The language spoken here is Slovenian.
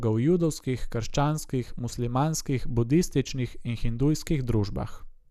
ga v judovskih, krščanskih, muslimanskih, budističnih in hindujskih družbah.